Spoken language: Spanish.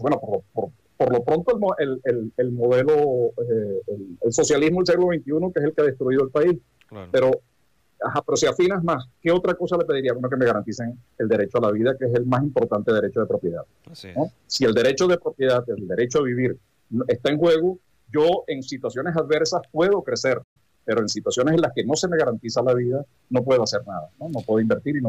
Bueno, por, por, lo pronto el, el, el modelo, eh, el, socialismo del siglo XXI, que es el que ha destruido el país. Pero, pero si afinas más, ¿qué otra cosa le pediría? uno que me garanticen el derecho a la vida, que es el más importante derecho de propiedad. Si el derecho de propiedad, el derecho a vivir, está en juego, yo en situaciones adversas puedo crecer, pero en situaciones en las que no se me garantiza la vida, no puedo hacer nada, no puedo invertir y no